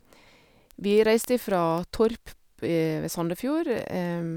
Vi reiste ifra Torp p ved Sandefjord